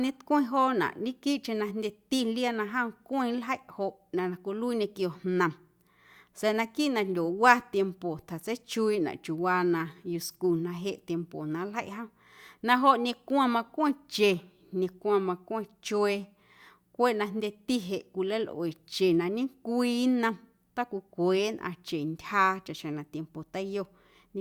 ñetcweⁿ joonaꞌ ñequiiꞌcheⁿ na jndyeti liaa na jom cweⁿ nljeiꞌ joꞌ ꞌnaⁿ na cwiluii ñequio jnom sa̱a̱ naquiiꞌ na jndyowa tiempo tjatseichuiiꞌnaꞌ chiuuwaa na yuscu na jeꞌ tiempo na nljeiꞌ jom na joꞌ ñecwa macweⁿ che ñecwa macweⁿ chuee cweꞌ na jndyeti jeꞌ cwilalꞌue che na ñecwii nnom tacocweeꞌ nnꞌaⁿ chentyjaa chaꞌxjeⁿ na tiempo teiyo